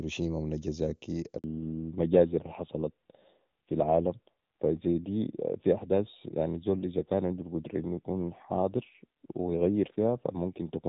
هيروشيما ونجزاكي المجازر الحصلت في للعالم زي دي في احداث يعني الزول إذا كان عندو القدرة انويكون حاضر و يغير فيها فا ممكن تكون